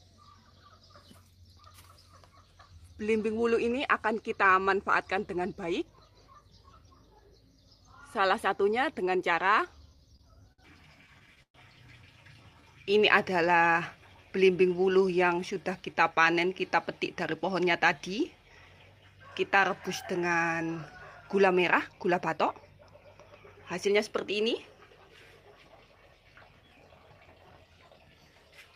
Belimbing wulu ini akan kita manfaatkan dengan baik Salah satunya dengan cara ini adalah belimbing wulu yang sudah kita panen, kita petik dari pohonnya tadi. Kita rebus dengan gula merah, gula batok. Hasilnya seperti ini.